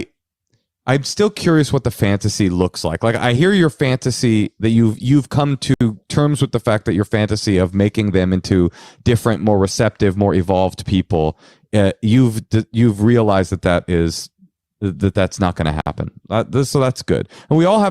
I'm still curious what the fantasy looks like. Like I hear your fantasy that you've you've come to terms with the fact that your fantasy of making them into different, more receptive, more evolved people, uh, you've you've realized that that is that that's not going to happen. Uh, this, so that's good. And we all have